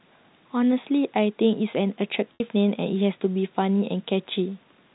honestly I think it's an attractive name and IT has to be funny and catchy